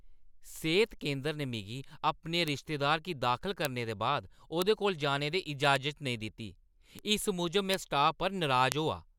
सेह्त केंदरै ने मिगी अपने रिश्तेदारै गी दाखल करने दे बाद ओह्दे कोल जाने दी इजाज़त नेईं दित्ती। इस मूजब में स्टाफ पर नराज होआ ।